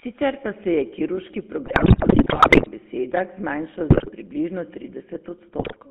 Sicer pa se je kirurški program po njegovih besedah zmanjšal za približno trideset odstotkov.